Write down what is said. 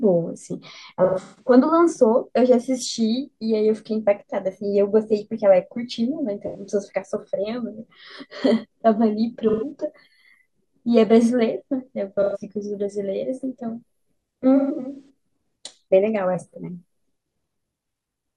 boa, assim. Ela foi... Quando lançou, eu já assisti e aí eu fiquei impactada, assim. E eu gostei porque ela é curtinha, né? Então precisa ficar sofrendo. né? Tava ali pronta. E é brasileira, né? Eu gosto de coisas brasileiras, então... Uhum. Bem legal essa também.